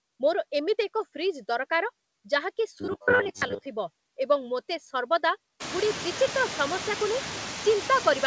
ମୋର ଏମିତି ଏକ ଫ୍ରିଜ୍ ଦରକାର, ଯାହା କି ସୁରୁଖୁରୁରେ ଚାଲୁଥିବ, ଏବଂ ମୋତେ ସର୍ବଦା ଗୁଡ଼ିଏ ବିଚିତ୍ର ସମସ୍ୟାକୁ ନେଇ ଚିନ୍ତା